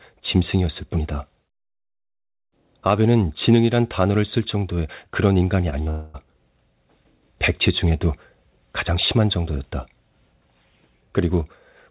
짐승이었을 뿐이다. 아베는 지능이란 단어를 쓸 정도의 그런 인간이 아니었다. 백체 중에도 가장 심한 정도였다. 그리고